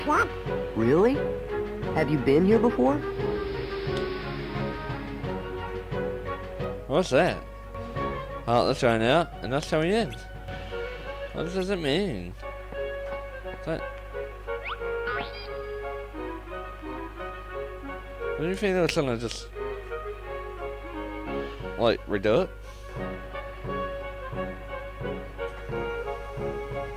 Really? Have you been here before? What's that? Oh, let's find out, and that's how we end. What does it mean? That... What do you think that was something just like redo it?